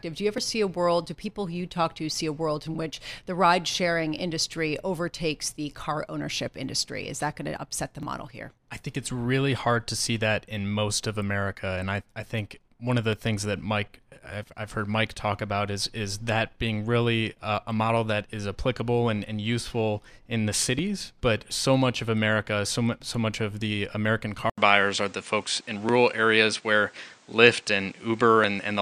Do you ever see a world, do people you talk to see a world in which the ride sharing industry overtakes the car ownership industry? Is that going to upset the model here? I think it's really hard to see that in most of America. And I, I think one of the things that Mike I've, I've heard Mike talk about is is that being really a, uh, a, model that is applicable and, and useful in the cities, but so much of America, so much so much of the American car buyers are the folks in rural areas where Lyft and Uber and, and the